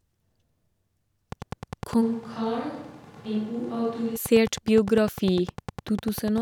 "Kong Carl, en uautorisert biografi", 200